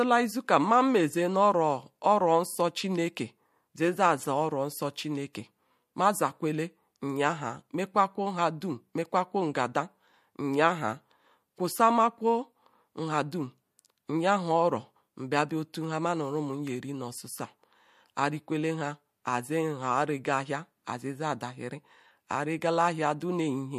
odala izukem ma mea ze nu oro nso chineke nze zaar oronsi chineke ma zaarkwele nyaha mekwa kwo nhadum mzkwakwo ngede nyaha kwo mesa kwo nhadum nyaha oro mbia bota nha menu rumum nye ri nu osiesie arikwele nha aze nha arega ahia azezar dahiri are gala ahia dunu ehiechie